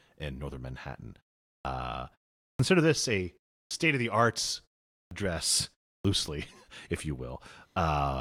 in northern Manhattan. Uh, consider this a state of the arts address, loosely, if you will. Um,